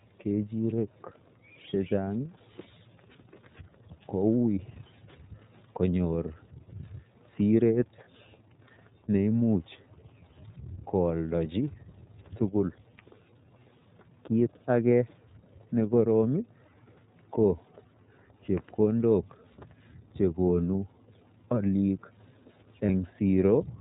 kechirek chechang, ko ui konyor Siret neimuch koaldachi tukul, kit ake nekorom ko chepkondok chekonu alikua eng siro